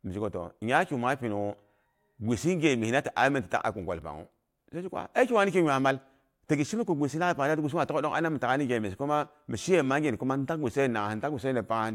mishiko toh, nya kigh maa pinung ha, gwisi nghe mis na ti'a ti tak a kin kwalpangnw he zluka ai kigwani ki ngyai mal. Ta ghishimin ko gwisi lalk yepang mi shiye kuma mishi mang gin, kuma dak gwisiye ni naangha, ndak gwisiye ni pangha,